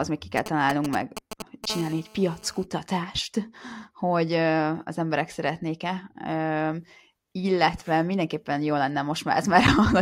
még ki kell találnunk, meg csinálni egy piackutatást, hogy uh, az emberek szeretnék-e. Uh, illetve mindenképpen jó lenne most már, ez már a